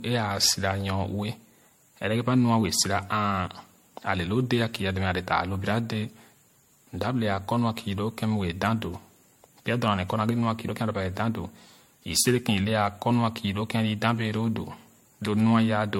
ē aa sira nyoue ɛrɛ ba nu a wɛɛ siraàà ale lo dɛɛ a kii ay demɛ ale taa lo bira dɛɛ m dap le a kɔ nu a kiiloo kèn m wɛɛ da doo pya dorna nee kɔ naghe kèn a bara ba wɛɛ da doo i sere kèn i lɛ ay kɔ nu akii loo kèn ali da bèè loo nu aya doo